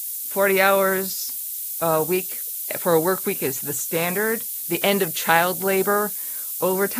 40 hours a week for a work week is the standard the end of child labor, overtime